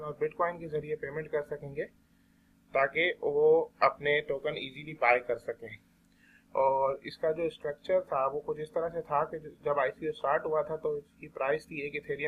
और बिटकॉइन के जरिए पेमेंट कर सकेंगे ताकि वो अपने टोकन इजीली बाय कर सकें और इसका जो स्ट्रक्चर था वो कुछ इस तरह से था कि जब आई स्टार्ट हुआ था तो इसकी प्राइस थी एक इथेरियम